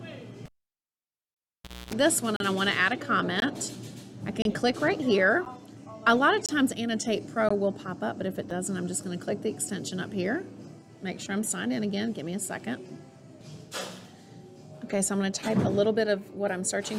this one, and I want to add a comment, I can click right here. A lot of times Annotate Pro will pop up, but if it doesn't, I'm just going to click the extension up here. Make sure I'm signed in again. Give me a second. Okay, so I'm going to type a little bit of what I'm searching